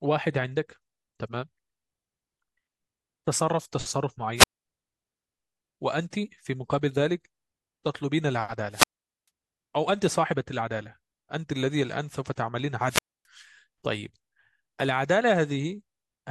واحد عندك تمام تصرف تصرف معين وانت في مقابل ذلك تطلبين العداله او انت صاحبه العداله انت الذي الان سوف تعملين عدل طيب العداله هذه